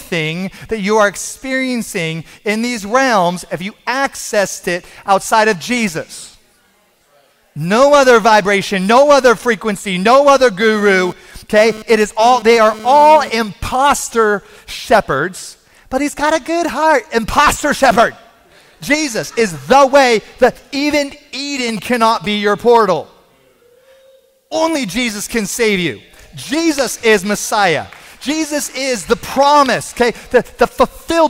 anything that you are experiencing in these realms if you accessed it outside of Jesus. No other vibration, no other frequency, no other guru, okay? It is all they are all imposter shepherds, but he's got a good heart, imposter shepherd. Jesus is the way that even Eden cannot be your portal. Only Jesus can save you. Jesus is Messiah. Jesus is the promise, okay? The, the fulfilled